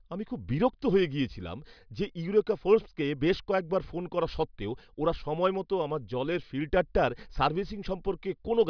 আমি খুব বিরক্ত হয়ে গিয়েছিলাম যে ইউরেকা ফোর্বসকে বেশ কয়েকবার ফোন করা সত্ত্বেও ওরা সময়মতো আমার জলের ফিল্টারটার সার্ভিসিং সম্পর্কে কোনও